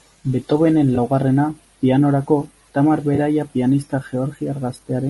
Beethovenen laugarrena, pianorako, Tamar Beraia pianista georgiar gaztearen